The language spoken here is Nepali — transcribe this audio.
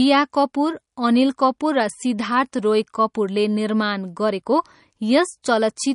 रिया कपुर, अनिल कपुर र सिद्धार्थ रोय कपुरले निर्माण गरेको यस चलचित्रलाई